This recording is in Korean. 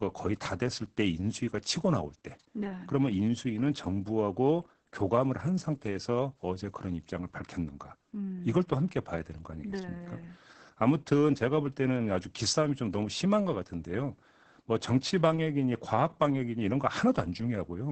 거의 다 됐을 때 인수위가 치고 나올 때 네. 그러면 인수위는 정부하고 교감을 한 상태에서 어제 그런 입장을 밝혔는가 음. 이걸 또 함께 봐야 되는 거 아니겠습니까? 네. 아무튼 제가 볼 때는 아주 기싸움이 좀 너무 심한 것 같은데요. 뭐 정치 방역이니 과학 방역이니 이런 거 하나도 안 중요하고요.